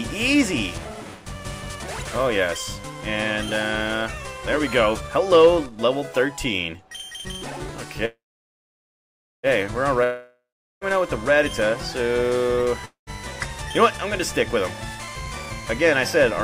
easy. Oh, yes. And uh, there we go. Hello, level 13. Okay, we're all right coming out with the Rattata, so... You know what? I'm going to stick with him. Again, I said, our